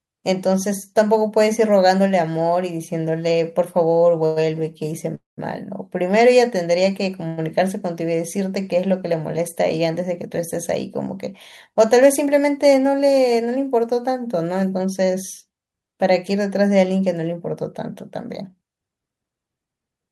Entonces tampoco puedes ir rogándole amor y diciéndole, por favor, vuelve, que hice mal, ¿no? Primero ella tendría que comunicarse contigo y decirte qué es lo que le molesta a ella antes de que tú estés ahí, como que, o tal vez simplemente no le, no le importó tanto, ¿no? Entonces, ¿para qué ir detrás de alguien que no le importó tanto también?